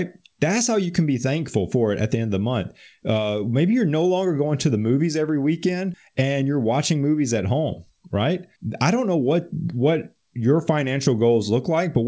that's how you can be thankful for it at the end of the month. Uh, maybe you're no longer going to the movies every weekend and you're watching movies at home, right? I don't know what what your financial goals look like, but